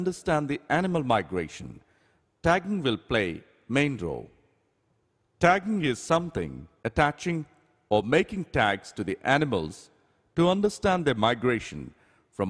understand the animal migration, tagging will play main role. Tagging is something attaching or making tags to the animals to understand their migration from